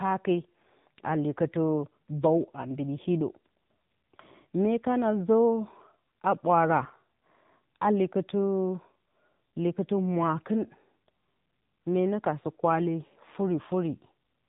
kake a likɨtɨ bǝw ambiɗi hido mye kana zǝ a ɓwaara a likɨtɨ mwakɨn myene ka sɨkwale furi furi